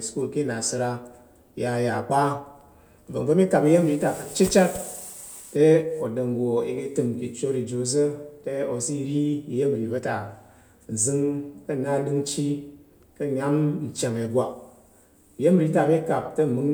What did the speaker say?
school ka̱ li